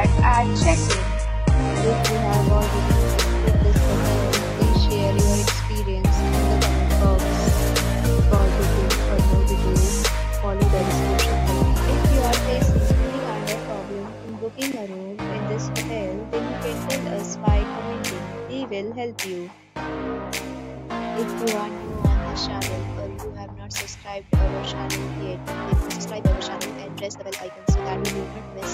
at check-in. encouraging us by commenting. We will help you. If you are new on this channel or you have not subscribed our channel yet, then subscribe our channel and press the bell icon so that you do not